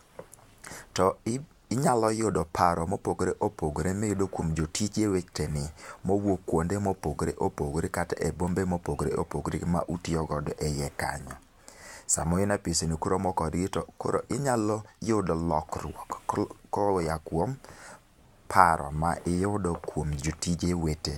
inyalo yudo paro mopogore opogore miyudo kuom jotije weteni mowuok kuonde mopogore opogore kat e bombe mopogore opogore gi ma utiyogodo e iye kanyo. Sama une apisino kuromo kodgi to koro inyalo yudo lokruok koya kuom paro ma iyudo kuom jotije weteni.